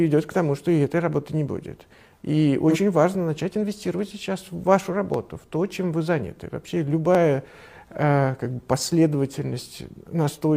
приведет к тому, что и этой работы не будет. И очень важно начать инвестировать сейчас в вашу работу, в то, чем вы заняты. Вообще любая Э, как бы последовательность,